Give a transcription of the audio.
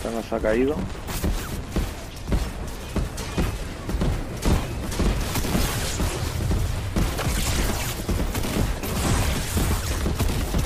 se ha caído.